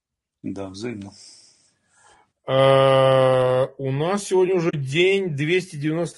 Да, взаимно. А, у нас сегодня уже день 299.